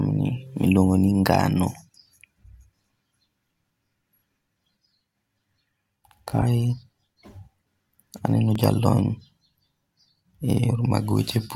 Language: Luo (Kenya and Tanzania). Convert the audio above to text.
jamni miluongo ni ngano. Kae aneno jalony e yore mag weche